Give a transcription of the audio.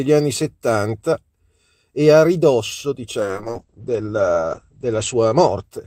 anni 70 e a ridosso, diciamo, della, della sua morte,